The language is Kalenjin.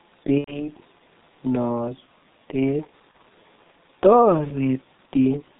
beiit notet, toreti